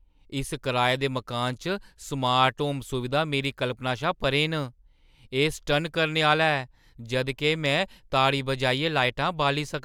इस कराए दे मकानै च स्मार्ट होम सुविधां मेरी कल्पना शा परें न। एह् सटन्न करने आह्‌ला ऐ जद् के में ताड़ी बजाइयै लाइटां बाली